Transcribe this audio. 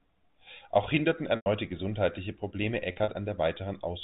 Auch hinderten erneute gesundheitliche Probleme Eckert an der weiteren